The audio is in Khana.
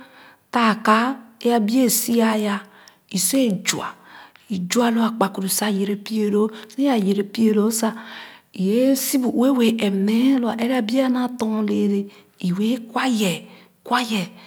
taa kaa ee abie a sia a ya i su wɛɛ zua i zua lo a kpakpuru sa yere pie loo sor ya yere pie loo sa i ye si bu ue wɛɛ ɛp nee loo a ɛrɛ a bie a naa tɔn lɛɛle i wɛɛ kwa yeeh kwa yeeh